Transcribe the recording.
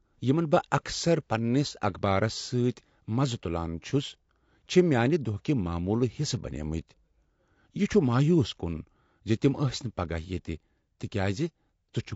یمن بہٕ اکثر پننس اخبارس سۭتۍ مزٕ تُلان چھُس چھِ میانہِ دۄہكہِ معمولٕکۍ حصہٕ بنیمٕتۍ ۔ یہ چھُ مایوس کُن ز تم ٲسۍ نہٕ پگاہ ییتہٕ تکیاز ژٕ چھُكھ